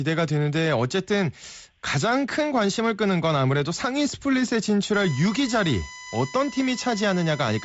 기대가 되는데 어쨌든 가장 큰 관심을 끄는 건 아무래도 상위 스플릿에 진출할 6위 자리 어떤 팀이 차지하느냐가 아닐까